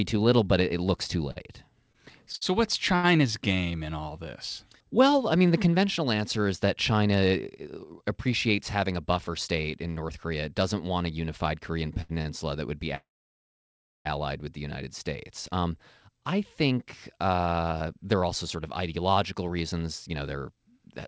too little, but it, it looks too late. So, what's China's game in all this? Well, I mean, the mm-hmm. conventional answer is that China uh, appreciates having a buffer state in North Korea. It doesn't want a unified Korean peninsula that would be allied with the United States. Um, I think uh, there are also sort of ideological reasons. You know, there